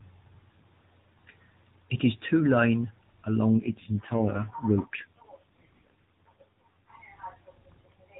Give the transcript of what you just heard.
It is two-lane along its entire route.